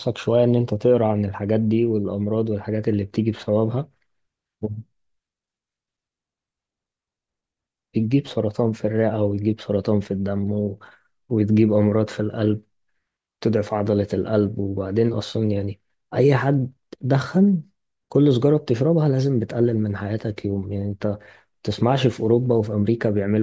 نفسك شويه ان انت تقرا عن الحاجات دي والامراض والحاجات اللي بتيجي بسببها بتجيب سرطان في الرئه وتجيب سرطان في الدم و... وتجيب امراض في القلب تضعف عضلة القلب وبعدين أصلا يعني أي حد دخن كل سجارة بتشربها لازم بتقلل من حياتك يوم يعني أنت ما تسمعش في أوروبا وفي أمريكا بيعملوا